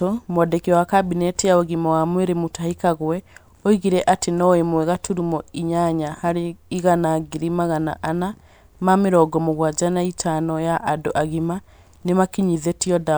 Mwandiki wa Kabinete ya Ũgima wa Mwĩrĩ Mutahi Kagwe oigire atĩ no ĩmwe gaturumo inyanya harĩ igana ngiri magana ana ma mĩrongo mũgwanja na itano ya andũ agima nĩ makinyithĩtio ndawa